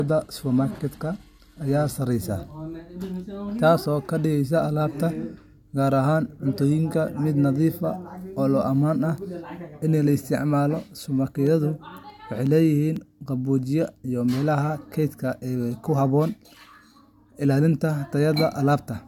supermarket-ka ayaa sareysa, taas oo ka dhigaysa alaabta gaar ahaan cunnooyinka mid nadiif ah oo ammaan ah in la isticmaalo. Supermarket-yadu waxay leeyihiin qaboojiye iyo meelaha kaydka ee ku habboon ilaalinta tayada alaabta,